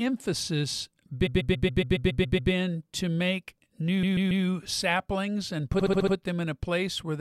emphasis been to make new saplings and put them in a place where